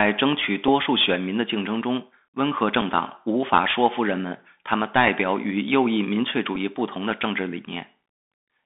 争取多数选民的竞争中，温和政党无法说服人们，他们代表与右翼民粹主义不同的政治理念。